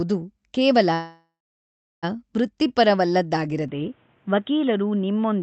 ಕೇವಲ ವೃತ್ತಿಪರವಲ್ಲದ್ದಾಗಿರದೆ, ವಕೀಲರು ನಿಮ್ಮೊಂದಿಗೆ ಕಳೆಯುವ ಸಮಯವನ್ನು